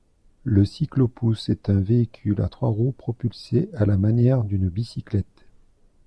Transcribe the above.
Le cyclo-pousse est un véhicule à trois roues propulsé à la manière d'une bicyclette.